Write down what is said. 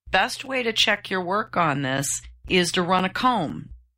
Best way to check your work on this is to run a comb.